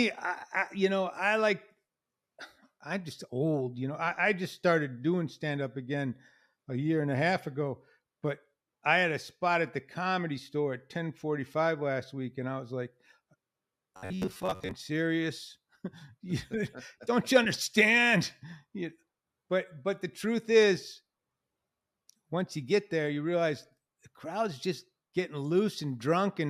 I, I, you know, I like, I'm just old, you know, I, I just started doing stand up again a year and a half ago, but I had a spot at the comedy store at 1045 last week. And I was like, are you fucking serious? Don't you understand? You, but, but the truth is once you get there, you realize the crowd's just getting loose and drunk, and